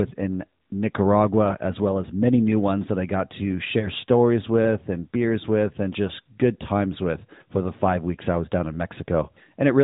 with in Nicaragua, as well as many new ones that I got to share stories with and beers with and just good times with for the five weeks I was down in Mexico. And it really